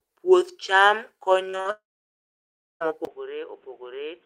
Puoth cham konyo mopogore opogore ma